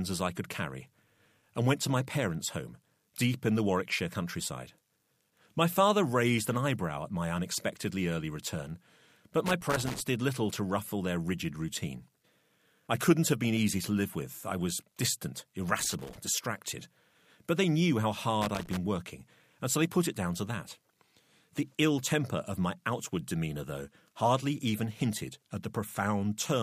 as I could carry, and went to my parents' home, deep in the Warwickshire countryside. My father raised an eyebrow at my unexpectedly early return, but my presence did little to ruffle their rigid routine. I couldn't have been easy to live with. I was distant, irascible, distracted. But they knew how hard I'd been working, and so they put it down to that. The ill temper of my outward demeanour, though, hardly even hinted at the profound